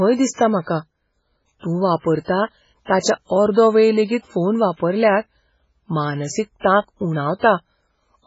भंय दिसता म्हाका. तूं वापरता ताच्या अर्दो वेळ लेगीत फोन वापरल्यार मानसीक तांक उणावता